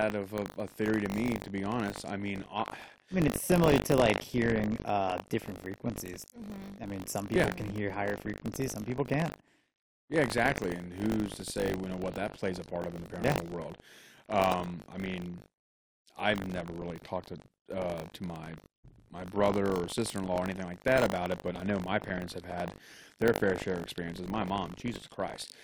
of a, a theory to me, to be honest. I mean, uh... I mean, it's similar to like hearing uh different frequencies. Mm-hmm. I mean, some people yeah. can hear higher frequencies, some people can't. Yeah, exactly. And who's to say, you know, what that plays a part of in the paranormal yeah. world? Um, I mean, I've never really talked to uh, to my my brother or sister in law or anything like that about it, but I know my parents have had their fair share of experiences. My mom, Jesus Christ,